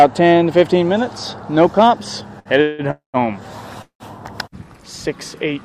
about 10 to 15 minutes. No cops, headed home. 682